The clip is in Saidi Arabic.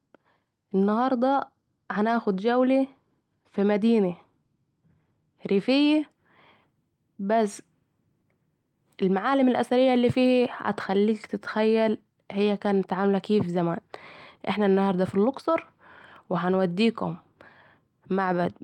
انهارده هناخد جوله في مدينه ريفيه بس المعالم الاثريه الي فيها هتخليك تتخيل هي كانت عامله كيف زمان ، إحنا انهردا في اللقصر ، و هنوديكم معبد